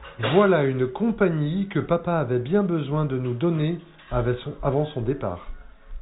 Voilà une compagnie que papa avait bien besoin de nous donner avant son départ !